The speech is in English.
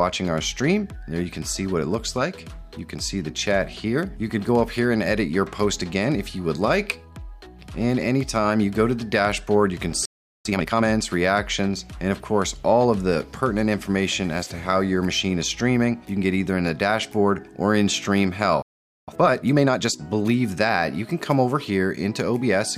watching our stream. there you can see what it looks like. You can see the chat here. You could go up here and edit your post again if you would like. And anytime you go to the dashboard, you can see how many comments, reactions, and of course, all of the pertinent information as to how your machine is streaming. You can get either in the dashboard or in Stream Health. But you may not just believe that. You can come over here into OBS